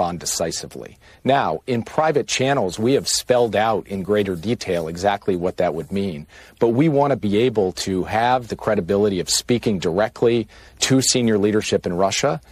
decisively. Now, in private channels, we have spelled out in greater detail exactly what that would mean. But we want to be able to have the credibility of speaking directly to senior leadership in Russia